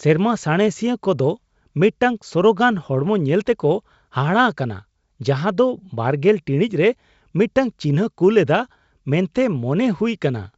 ᱥᱮᱨᱢᱟ ᱥᱟᱬᱮᱥᱤᱭᱟᱹ ᱠᱚ ᱫᱚ ᱢᱤᱫᱴᱟᱝ ᱥᱚᱨᱚᱜᱟᱱ ᱦᱚᱲᱢᱚ ᱧᱮᱞ ᱛᱮᱠᱚ ᱦᱟᱦᱟᱲᱟᱜ ᱟᱠᱟᱱᱟ ᱡᱟᱦᱟᱸ ᱫᱚ ᱒᱐ ᱴᱤᱲᱤᱡ ᱨᱮ ᱢᱤᱫᱴᱟᱝ ᱪᱤᱱᱦᱟᱹᱭ ᱠᱩᱞ ᱮᱫᱟ ᱢᱮᱱᱛᱮ ᱢᱚᱱᱮ ᱦᱩᱭᱩᱜ ᱠᱟᱱᱟ ᱾